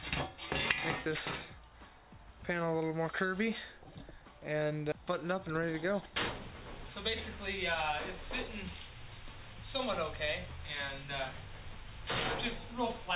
Make this panel a little more curvy and buttoned up and ready to go. So basically uh, it's fitting somewhat okay and uh, it's just real flat